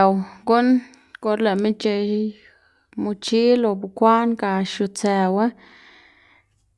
guꞌn or lëꞌma c̲h̲ey mochil o bekwaꞌn ga xiutsëwu.